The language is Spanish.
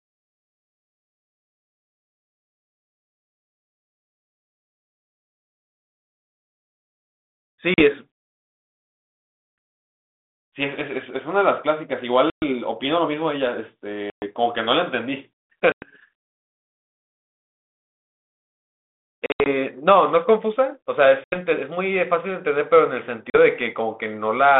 Sí, Sí, es, es, es es una de las clásicas. Igual opino lo mismo de ella, este, como que no la entendí. Eh, no, no es confusa, o sea, es, ente- es muy fácil de entender, pero en el sentido de que como que no